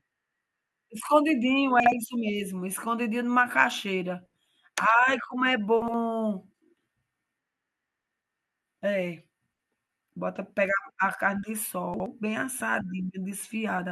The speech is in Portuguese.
Escondidinho, é isso mesmo, escondidinho de macaxeira. Ai, como é bom! É, bota pega a carne de sol bem assadinha, desfiada.